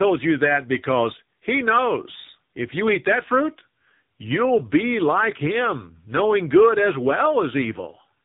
told you that because He knows if you eat that fruit, you'll be like Him, knowing good as well as evil.